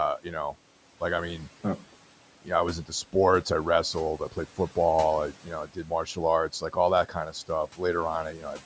you know, like I mean, you know, I was into sports. I wrestled. I played football. I, you know, I did martial arts, like all that kind of stuff. Later on, I, you know,